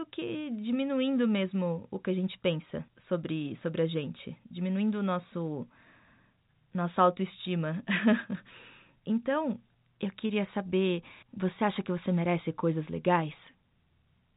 que diminuindo mesmo o que a gente pensa sobre, sobre a gente, diminuindo o nosso nossa autoestima. então, eu queria saber, você acha que você merece coisas legais?